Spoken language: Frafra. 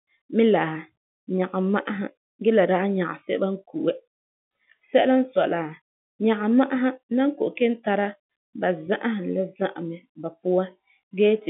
mi la nyaga ma'asa gee la dage nyaga sɛba n ku'ɛ sɛla n sɔi la nyaga ma'asa na kk kelum tara ba za'ahum la za'a mɛ ba puan gee ti